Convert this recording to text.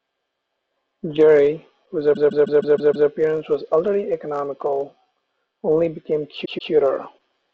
Jerry, whose appearance was already economical, only become cuter,